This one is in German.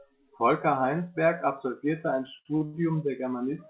Volker Heinsberg absolvierte ein Studium der Germanistik,